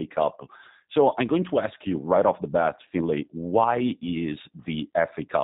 Cup so I'm going to ask you right off the bat, Finlay, why is the FA Cup